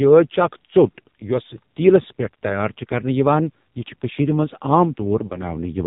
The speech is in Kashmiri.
یٲج چھےٚ اَکھ ژۆٹ یۄس تیٖلس پؠٹھ تیار چھےٚ کرنہٕ یِوان، یہِ چھِ کٔشیٖر منٛز عام طور بَناونہٕ